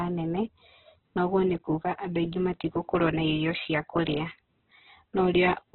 nene, noguo nĩ kuuga andũ aingĩ matigũkorwo na irio cia kũrĩa. Na ũrĩa